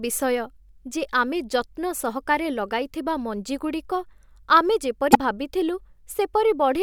ବିଷୟ ଯେ ଆମେ ଯତ୍ନ ସହକାରେ ଲଗାଇଥିବା ମଞ୍ଜିଗୁଡ଼ିକ ଆମେ ଯେପରି ଭାବିଥିଲୁ ସେପରି